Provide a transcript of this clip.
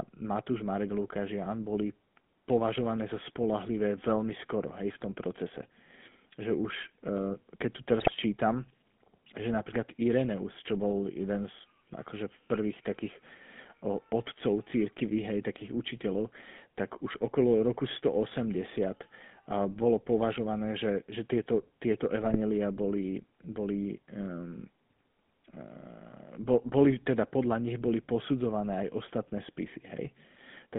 Matúš, Marek, Lukáš, Ján, boli považované za spolahlivé veľmi skoro hej, v tom procese. Že už, e, keď tu teraz čítam, že napríklad Ireneus, čo bol jeden z akože prvých takých otcov církvy, hej, takých učiteľov, tak už okolo roku 180 e, bolo považované, že, že tieto, tieto evanelia boli, boli um, boli teda podľa nich boli posudzované aj ostatné spisy, hej.